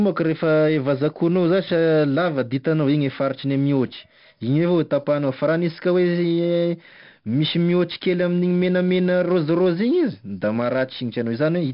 mako refa e vazakohonao zasy ah lava da hitanao igny e faritrine mihoatry, igny avao tapahinao fa raha aniasika oe misy mihoatry kely amin'igny menamena rôzirôzy igny izy da maratry singitry anao, zany oe